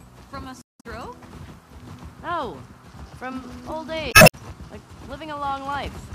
From a stroke? No, oh, from old age. Like, living a long life.